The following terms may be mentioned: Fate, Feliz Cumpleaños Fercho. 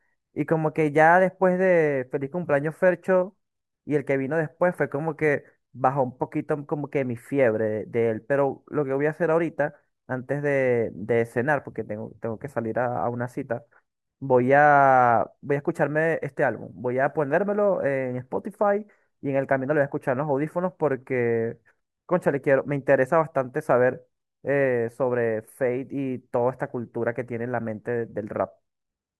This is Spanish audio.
Y como que ya después de Feliz Cumpleaños Fercho y el que vino después fue como que bajó un poquito como que mi fiebre de, de él. Pero lo que voy a hacer ahorita, antes de, de cenar, porque tengo, tengo que salir a a una cita. Voy a, voy a escucharme este álbum. Voy a ponérmelo en Spotify y en el camino lo voy a escuchar en los audífonos porque, cónchale, quiero, me interesa bastante saber eh, sobre Fate y toda esta cultura que tiene en la mente del rap.